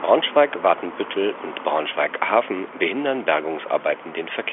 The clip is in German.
Braunschweig-Watenbüttel und Braunschweig-Hafen behindern Bergungsarbeiten den Verkehr.